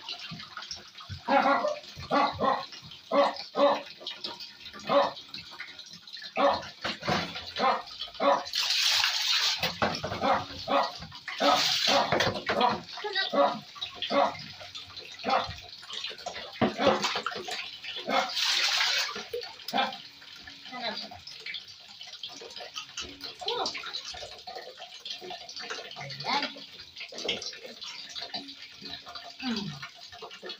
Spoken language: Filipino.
Ha, ah, ah, ha, ha.